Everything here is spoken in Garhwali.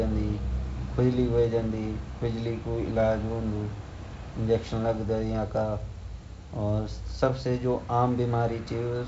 खुजली वे जांदी, खुजली वे जांदी ता उमा पिस्सू पड़ जांदा चाहे उते नवेलया पर उमा अट्टा पडदा अर उते खासी प्रॉब्लम